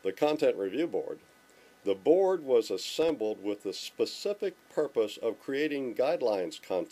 the content review board, the board was assembled with the specific purpose of creating guidelines content